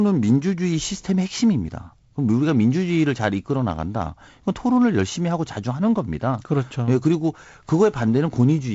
민주주의 시스템의 핵심입니다. 그럼 우리가 민주주의를 잘 이끌어 나간다. 이건 토론을 열심히 하고 자주 하는 겁니다. 그렇죠. 예, 그리고 그거에 반대는 권위주의입니다.